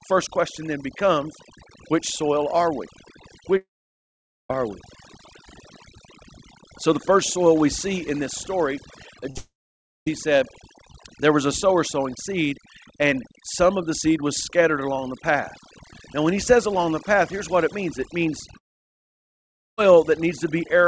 first question then becomes which soil are we? Which are we? So the first soil we see in this story that he said, there was a sower sowing seed, and some of the seed was scattered along the path. Now, when he says along the path, here's what it means it means soil that needs to be